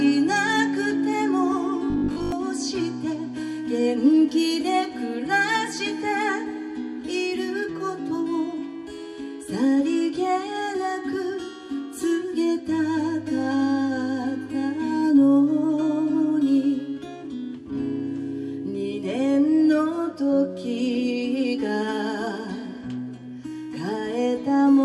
いなくてもこうして元気で時が変えた